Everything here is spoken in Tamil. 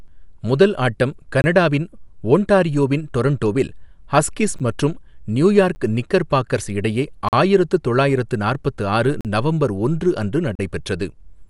முதல் ஆட்டம் கனடாவின் ஒன்டாரியோவின் டொரன்டோவில் ஹஸ்கிஸ் மற்றும் நியூயார்க் நிக்கர் பாக்கர்ஸ் இடையே ஆயிரத்து தொள்ளாயிரத்து நாற்பத்து ஆறு நவம்பர் ஒன்று அன்று நடைபெற்றது.